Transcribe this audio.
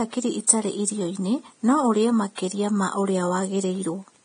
hakiri itarĩ irio-inĩ no ũrĩe makĩrĩa ma ũrĩa wagĩrĩirwo